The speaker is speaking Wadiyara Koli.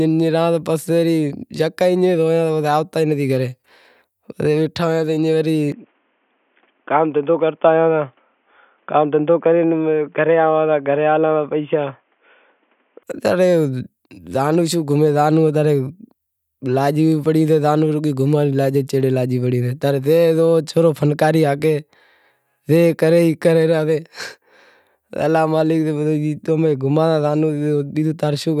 پسے یکا ایئں تھی آوتا ئی نتھی گھرے ایئں بیٹھا ساں، کام دہندہو کراں کام دہندہو کرے گھرے ہالاں گھرے